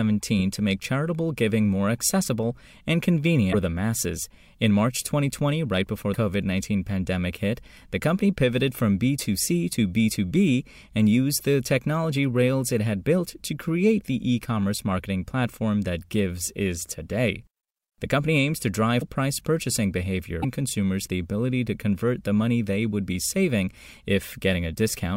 2017 to make charitable giving more accessible and convenient for the masses. In March 2020, right before COVID 19 pandemic hit, the company pivoted from B2C to B2B and used the technology rails it had built to create the e commerce marketing platform that Givz is today. The company aims to drive price purchasing behavior consumers the ability to convert the money they would be saving if getting a discount